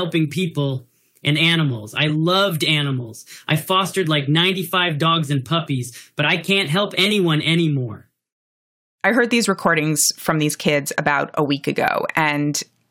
helping people and animals. I loved animals. I fostered like 95 dogs and puppies, but I can't help anyone anymore. I heard these recordings from these kids about a week ago, and